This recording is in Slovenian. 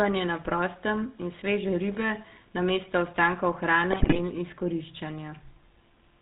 na prostem in sveže ribe namesto ostankov hrane in izkoriščanja.